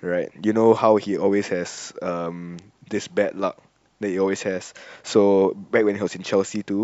alright you know how he always has um this bad luck he always has back when he was at Chelsea too